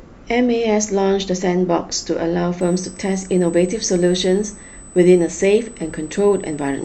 M A S launched the sandbox to allow firms to test innovative solutions within a safe and controlled environment